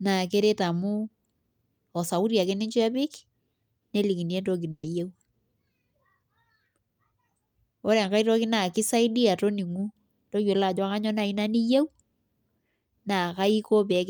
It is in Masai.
naa keret amu osauti ake ninche epik nelikini entoki nayieu ore enkae toki naa kisaidia tayiolo ajo kainyio iyieu naa kaiko pee